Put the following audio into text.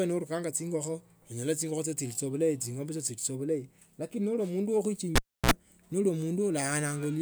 nonukanga chingokho onyola saa chingokho chichyo chili saa bulayi lakini noba mundu wa kuichimilisya noli mundu walaana luyali